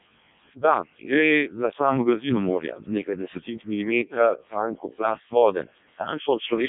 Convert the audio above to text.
Da, gre za samo gladino morja, nekaj desetink milimetra tanko plast vode, tanjšo od